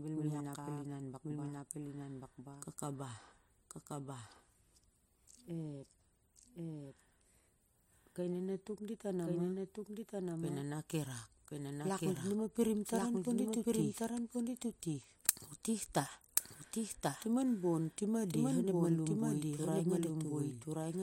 bel ma i akak bel ma inap el inan bakbak ka kabah i kai nanatuk dit a nah ma ap e nana ki rak lak dit a nim ma pirim an bon dit utih, utih tah tim an an bontim an deh onep malum boi turai